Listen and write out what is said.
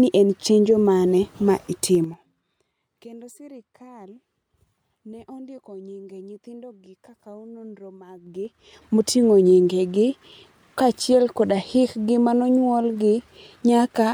ni en chenjo mane maitimo. Kendo sirkal ne ondiko nyinge nyithindogi ka kao nonro mag gi motingo nyinge gi kachiel koda hikgi mane onyuol gi nyaka